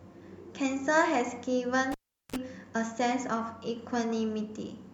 cancer has given a sense of equanimity